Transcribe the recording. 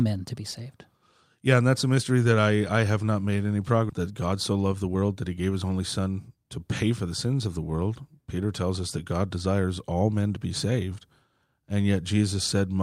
men to be saved. Yeah, and that's a mystery that I, I have not made any progress that God so loved the world that he gave his only son to pay for the sins of the world. Peter tells us that God desires all men to be saved, and yet Jesus said